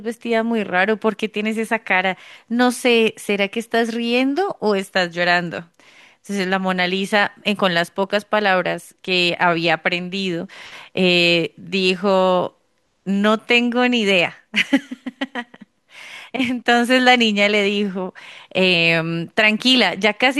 vestida muy raro, ¿por qué tienes esa cara? No sé, ¿será que estás riendo o estás llorando? Entonces la Mona Lisa, eh, con las pocas palabras que había aprendido, eh, dijo, no tengo ni idea. Entonces la niña le dijo, em, tranquila, ya casi